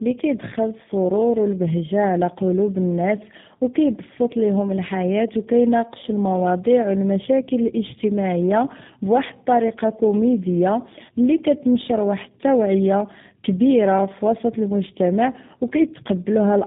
ليكيدخل السرور و البهجة على قلوب الناس و كيبسط ليهم الحياة و كيناقش المواضيع و المشاكل الاجتماعية بواحد الطريقة كوميدية لكتنشر واحد التوعية كبيرة فوسط المجتمع و كيتقبلوها